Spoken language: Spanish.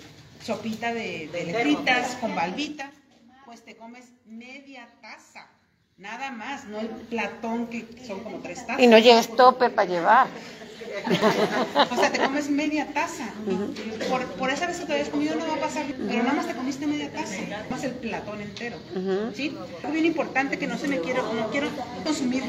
sopita de, con balbita, pues te comes media taza, nada más, no el platón que son como tres tazas. Y no llegues tope para llevar o sea, te comes media taza. Por, esa vez que te habías comido no va a pasar Pero nada más te comiste media taza. comas el platón entero. ¿Sí? algo bien importante que no se me quiero, no quiero, consumir